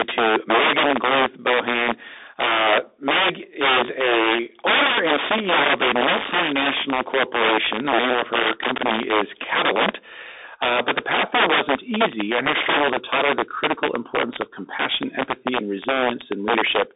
to Megan Gluth Bohan. Uh, Meg is a owner and CEO of a multinational corporation. The name of her company is Catalent. Uh, but the path there wasn't easy, and her struggles have taught her the critical importance of compassion, empathy, and resilience in leadership.